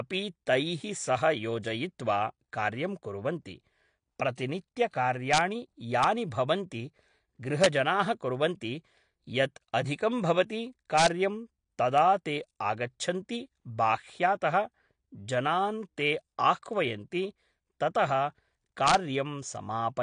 अपि तैः सह योजयित्वा कार्यं कुर्वन्ति प्रतिनित्यकार्याणि यानि भवन्ति गृहजनाः कुर्वन्ति यत् अधिकं भवति कार्यं तदा ते आगच्छन्ति बाह्यतः जनान् ते आह्वयन्ति ततः कार्यं समापयन्ति